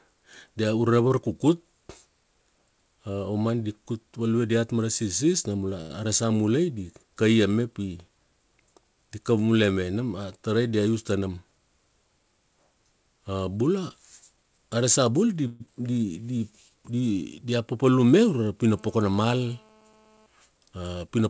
ure varkukut. aumana di kut value diat mara sisis namur a resa mulai di kaia me pi, di ka mule me. Nam a tarai dia use tanam. Bula, a resa bula di, di, di, dia papalum me ure ra pinopokomna mal, a